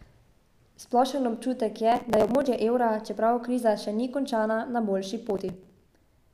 Splošen občutek je, da je območje evra, čeprav kriza še ni končana, na boljši poti ...